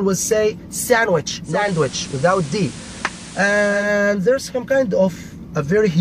say sandwich, not sandwich, without D. And there's some kind of a very